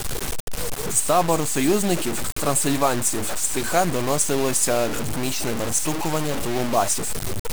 З табору союзників - трансильванців стиха доносилося ритмічне перестукування тулумбасів.